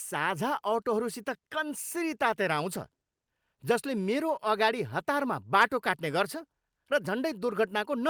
साझा अटोहरूसित कन्सिरी तातेर आउँछ जसले मेरो अगाडि हतारमा बाटो काट्ने गर्छ र झन्डै दुर्घटनाको